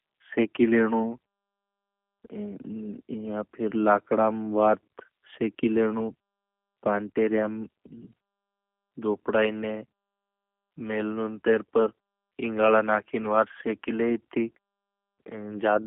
तेर